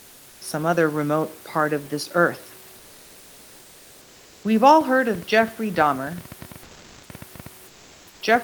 some other remote part of this earth. We've all heard of Jeffrey Dahmer, Jeffrey